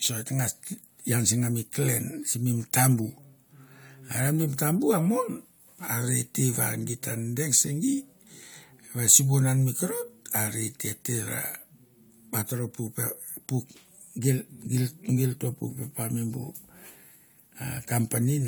so et ta ngas tle ian sen an mi clan simi matambu. Are an mi matambu a mon, arete va geit ta deng se gi va sivun an mi korot arete et te ra vatoro bu pe buk gel gel gelto puk pepa me bu a company